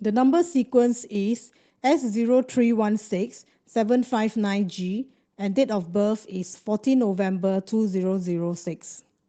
the number sequence is S zero three one six seven five nine G and date of birth is fourteen November two zero zero six